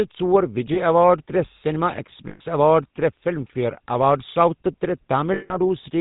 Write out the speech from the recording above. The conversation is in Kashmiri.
ژور وِجے ایٚوارڈ، ترٛےٚ سیٚنِما ایٚکسپٕرٛیٚس ایٚوارڈ، ترٛےٚ فِلِم فِیَر ایٚوارڈ ساوُتھ، تہٕ ترٛےٚ تامِل ناڈوٗ سٕٹیٹ